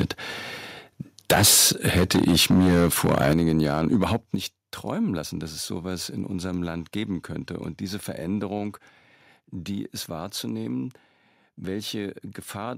Das hätte ich mir vor einigen Jahren überhaupt nicht träumen lassen, dass es sowas in unserem Land geben könnte. Und diese Veränderung die es wahrzunehmen. Welche Gefahr